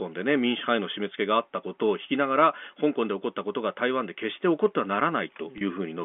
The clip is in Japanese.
港でね、民主派への締め付けがあったことを引きながら、香港で起こったことが台湾で決して起こってはならないというふうに述